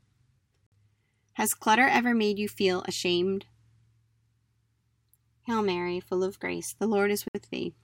Has clutter ever made you feel ashamed? Hail Mary, full of grace, the Lord is with thee.